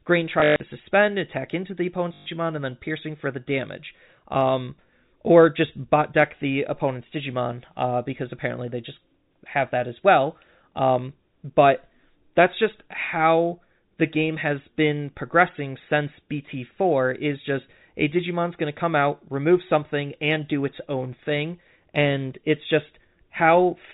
Green tries to suspend, attack into the opponent's Digimon, and then piercing for the damage. Um, or just bot deck the opponent's Digimon uh, because apparently they just have that as well. Um, but that's just how the game has been progressing since BT4 is just a Digimon's going to come out, remove something, and do its own thing. And it's just how